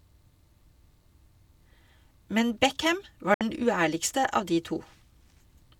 Men Beckham var den uærligste av de to.